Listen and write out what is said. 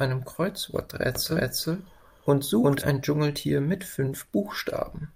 einem Kreuzworträtsel und sucht ein Dschungeltier mit fünf Buchstaben.